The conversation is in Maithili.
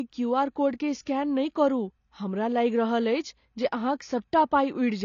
क्यूआर कोडकेँ स्कैन नहि करू। हमरा लागि रहल अछि जे अहाँक सबटा पाइ उड़ि